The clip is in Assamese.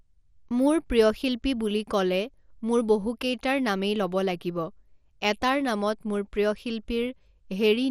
মোৰ প্ৰিয় শিল্পী বুলি ক'লে মোৰ বহুতকেইটাৰ নামেই ল'ব লাগিব, এটাৰ নামত মোৰ প্ৰিয় শিল্পী্ৰ হেৰি